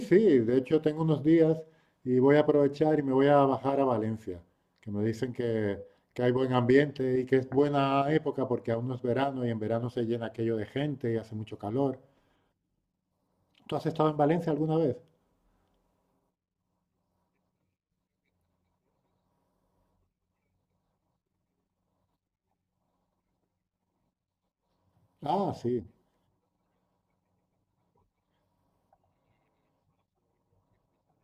sí, de hecho tengo unos días y voy a aprovechar y me voy a bajar a Valencia, que me dicen que, que hay buen ambiente y que es buena época porque aún no es verano y en verano se llena aquello de gente y hace mucho calor. ¿Tú has estado en Valencia alguna vez? Ah, sí,